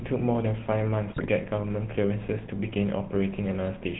took more than five months to get government clearances to begin operating another station